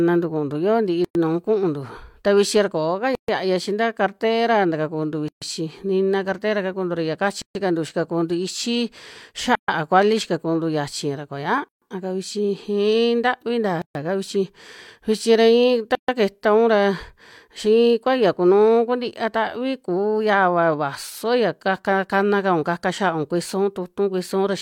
kanantu kuuntu yoo ntii nu kuuntu, ta vichi ra kooka ya'ya chi ntaa kartera nta kakuntu vichi, nina kartera kakuntu ra ya kachikantu xikakuntu ichii xia'a kuali xikakuntu xiachi ra kuñaa'ka vichi iin ntavi nta kaa vichi, vichi ra iin ta ketaun ra xi ii kua ya kunuu kuntia tavi kuu yava, vasoo ya kaka kana kaun ya kaka xia'aun, kuisoun tu'utu kuisoun ra,